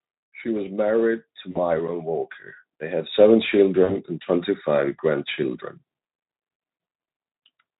She was married to Myron Walker; they had seven children and twenty-five grandchildren.